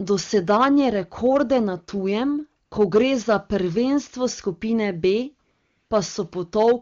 dosedanje rekorde na tujem, ko gre za prvenstvo skupine B, pa so potolkli